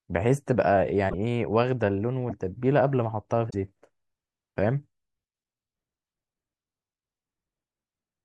بحيث تبقى يعني ايه واخده اللون والتتبيله قبل ما احطها في الزيت فاهم